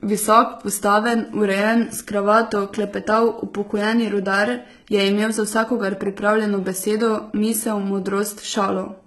Visok, postaven, urejen, s kravato, klepetav upokojeni rudar je imel za vsakogar pripravljeno besedo, misel, modrost, šalo.